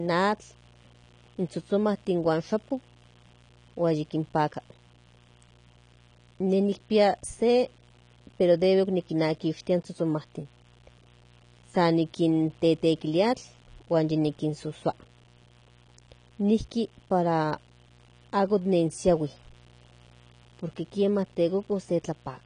atl in zhozhomantin huan shapon huan yikinpaka in ne nikpia se pero debe okiniatekia in zhozhomantin san nikintekilia atl huan nikinsosua nijki para ko nensiahui por que kienma tekuko se tlapaka.